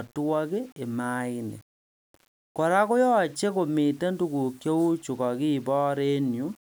komotiok imainik kora koyoche komiten tuguk cheu chu kokibor en yu